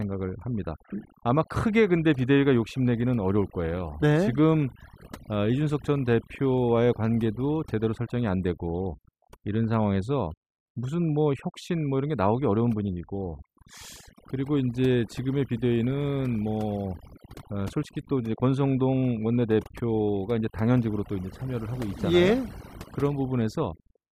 생각을 합니다. 아마 크게 근데 비대위가 욕심내기는 어려울 거예요. 네. 지금 어, 이준석 전 대표와의 관계도 제대로 설정이 안 되고 이런 상황에서 무슨 뭐 혁신 뭐 이런 게 나오기 어려운 분위기고 그리고 이제 지금의 비대위는 뭐 어, 솔직히 또 이제 권성동 원내대표가 이제 당연직으로 또 이제 참여를 하고 있잖아요. 예. 그런 부분에서